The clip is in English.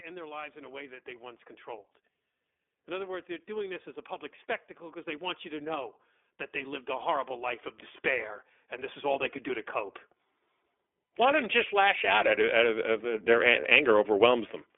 end their lives in a way that they once controlled. In other hmm. words, they're doing this as a public spectacle because they want you to know that they lived a horrible life of despair and this is all they could do to cope. A lot of them just lash out out of, their anger overwhelms them.